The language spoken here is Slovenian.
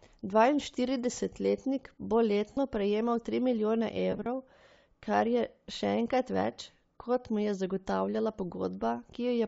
Dvainštiridesetletnik bo letno prejemal tri milijone evrov, kar je še enkrat več, kot mu je zagotavljala pogodba, ki jo je